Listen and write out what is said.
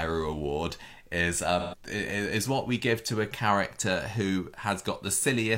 Award is um, is what we give to a character who has got the silliest